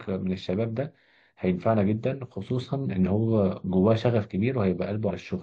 من الشباب ده هينفعنا جدا خصوصا ان هو جواه شغف كبير وهيبقى قلبه الشغل